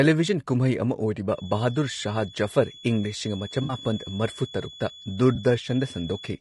Television ꯀꯨꯝꯍꯩ ꯑꯃ ꯑꯣꯏꯔꯤꯕ ꯕꯍꯥꯗꯨꯔ ꯁꯍꯥꯍ ꯖꯐꯔ, ꯏꯪ ꯂꯤꯁꯤꯡ ꯑꯃ ꯆꯃꯥꯄꯟ ꯃꯔꯐꯨ ꯇꯔꯨꯛꯇ ꯗꯨꯔꯗꯔꯁꯟꯗ ꯁꯟꯗꯣꯛꯈꯤ꯫